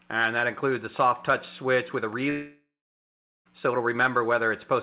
And that includes a soft touch switch with a relay so it'll remember whether it's supposed